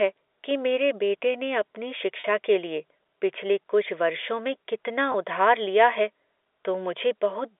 कि मेरे बेटे ने अपनी शिक्षा के लिए पिछले कुछ वर्षों में कितना उधार लिया है तो मुझे बहुत